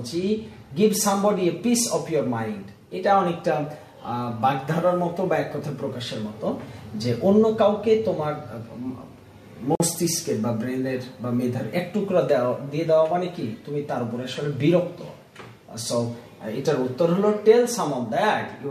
বলছি give somebody a piece of your mind এটা অনেকটা বাগধারার মতো বা এক কথা প্রকাশের মতো যে অন্য কাউকে তোমার মস্তিষ্কের বা ব্রেনের বা মেধার এক টুকরা দেওয়া দিয়ে দেওয়া মানে কি তুমি তার উপরে আসলে বিরক্ত সো uh, uh, এটার উত্তর হলো tell some of that you